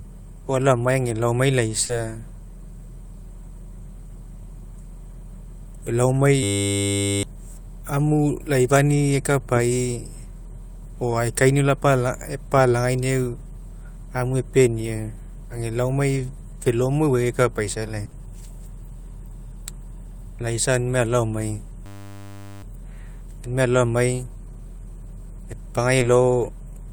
fou alao amai age laomai laisa. amu laifanu ekapai o ae kaniau epalaganiau amu epeniau, aga loomai velomo euai ekapai, laisa aunima ala'o amai, aunima ala'o amai, epoga elao.